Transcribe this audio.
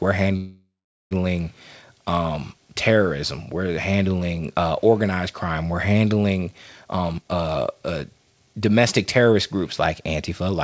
we're handling um, terrorism we're handling uh, organized crime we're handling um, uh, uh, domestic terrorist groups like antifa like